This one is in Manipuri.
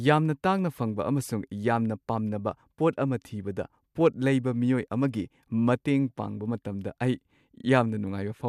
ꯌꯥꯝꯅ ꯇꯥꯡꯅ ꯐꯪꯕ ꯑꯃꯁꯨꯡ ꯌꯥꯝꯅ ꯄꯥꯝꯅꯕ ꯄꯣꯠ ꯑꯃ ꯊꯤꯕꯗ ꯄꯣꯠ ꯂꯩꯕ ꯃꯤꯑꯣꯏ ꯑꯃꯒꯤ ꯃꯇꯦꯡ ꯄꯥꯡꯕ ꯃꯇꯝꯗ, ꯑꯩ ꯌꯥꯝꯅ ꯅꯨꯡꯉꯥꯏꯕ